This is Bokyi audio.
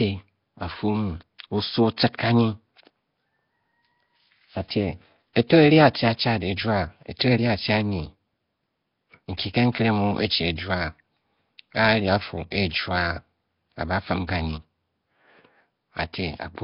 te, a fe omu o su o tcid kanyi eti e ri atce anyi ne e-fua e to e-ri atce anyinki ke nkere mu e-chi e-jua ke a ryi a fu e-e-fua. a ben fim kanyi a te a kpe